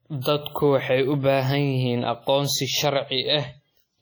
Dadku waxay u baahan yihiin aqoonsi sharci ah.